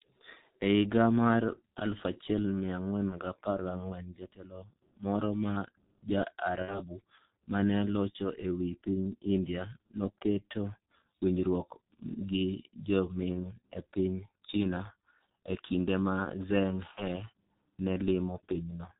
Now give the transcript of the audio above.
E higa mar 1414, jatelo moro ma Ja-Arabu ma ne locho e wi piny India, noketo winjruok gi Jo-Ming e piny China e kinde ma Zheng He ne limo pinyno.